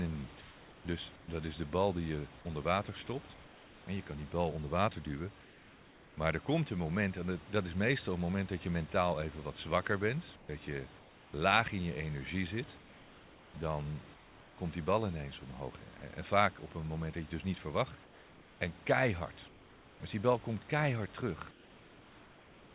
niet. Dus dat is de bal die je onder water stopt. En je kan die bal onder water duwen. Maar er komt een moment, en dat is meestal een moment dat je mentaal even wat zwakker bent. Dat je laag in je energie zit. Dan komt die bal ineens omhoog. En vaak op een moment dat je dus niet verwacht. En keihard. Dus die bal komt keihard terug.